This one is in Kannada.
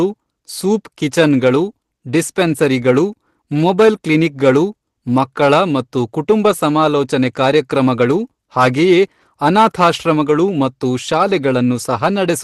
ಸೂಪ್ ಕಿಚನ್ಗಳು, ಡಿಸ್ಪೆನ್ಸರಿಗಳು, ಮೊಬೈಲ್ ಕ್ಲಿನಿಕ್ಗಳು, ಮಕ್ಕಳ ಮತ್ತು ಕುಟುಂಬ ಸಮಾಲೋಚನೆ ಕಾರ್ಯಕ್ರಮಗಳು, ಹಾಗೆಯೇ ಅನಾಥಾಶ್ರಮಗಳು ಮತ್ತು ಶಾಲೆಗಳನ್ನು ಸಹ